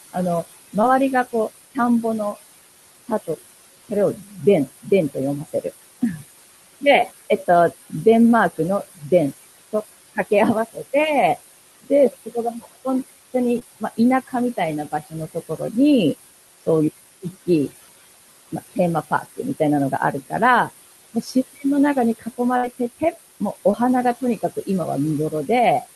あの、周りがこう、田んぼの田と、それをデン、デンと読ませる。で、えっと、デンマークのデンと掛け合わせて、で、そこがもう本当に、まあ、田舎みたいな場所のところに、そういう大きい、まあ、テーマパークみたいなのがあるから、もう自然の中に囲まれてて、もうお花がとにかく今は見頃で、